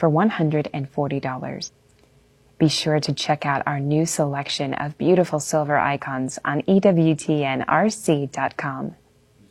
for $140. Be sure to check out our new selection of beautiful silver icons on EWTNRC.com.